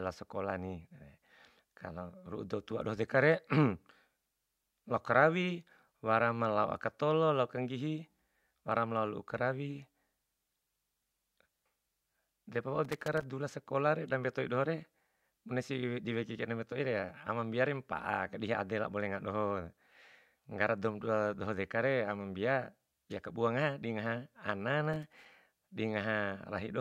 sekola ni. ru'u dou tua doho dekare, lao karawi, wara ma lao aka tolo, lao kandihi, wara ma lao lu'u karawi. Depa wau dekara dula sekolare dambe toi dohore, bunesi diweki kai dambe toi re, ama mbia mpa'a labo lenga doho. Nggara doum doho dekare amam mbia ya kabua ngaha, dingaha anana, dingaha rahi